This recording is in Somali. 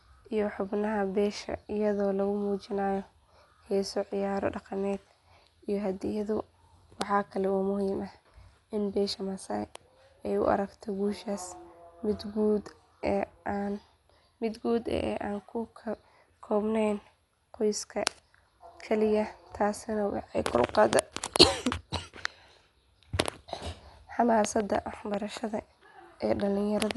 iyo xubnaha beesha iyadoo lagu muujiyo heeso ciyaaro dhaqameed iyo hadiyado waxa kale oo muhiim ah in beesha masaai ay u aragto guushaas mid guud ee aan ku koobnayn qoyska kaliya taasina waxay kor u qaadaa xamaasadda waxbarashada ee dhallinyarada